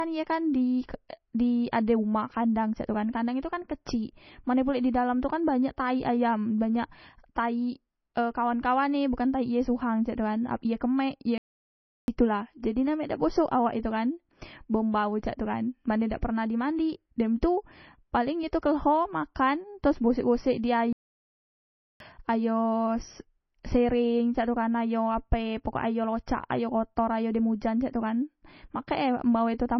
kan ye kan di ade uma kandang cak tu kandang e tu kan kecik mane pule di dalam tu kan banyak taik ayam banyak taik e kawan kawan e bukan taik ye sohang cak tu kan ye kemek ye disitulah jadi name dak bosok awak e tu kan be mbau cak tu kan mane dak pernah di mandik dem tu paleng ye tu kleho makan teros bosek bosek di ayo sereng cak tu kan ayo ape pokok ayo locak ayo kotor ayo dem ujan cak tu kan makek e embau e tu